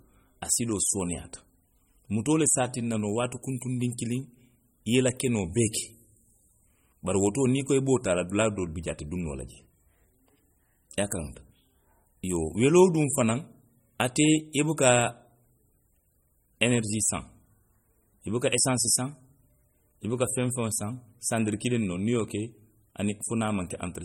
a siloo sooneyaata. Motoo le se a tinna noo waati kuntundiŋ kiliŋ, i ye i la kenoo bee ke. Bari otoo, niŋ i ko i be wo taa la, dulaa doolu bi jee, ate duŋ noo la jee. I ye a kalamuta. Iyoo, weloo duŋ fanaŋ. ate, i buka. enerisii saŋ, i buka esansi saŋ. i buka feŋ woo feŋ saŋ. sandiri kiliŋ noŋ, niŋ i ye wo ke. aniŋ, fo niŋ a maŋ ke antiriceŋo